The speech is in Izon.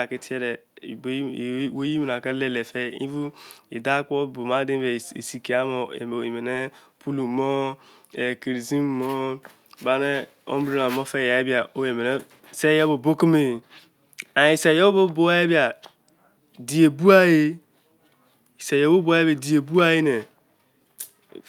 raide. ye ka lele fei e dan. kpo me ma di sikiamo polu mor, kerosene mor. umbrella m fei ena ye bose bokume si. bo yamie, di bua eh. ne.